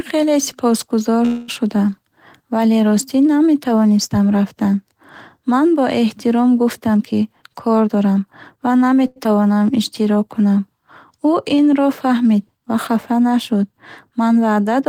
хеле сипосгузор шудам, вале ростӣ, наметавонистам рафтан. Ман бо эҳтиром гуфтам, ки кор дорам ва наметавонам иштирок кунам. Ӯ инро фаҳмид ва хафа нашуд. Ман ваъда додам,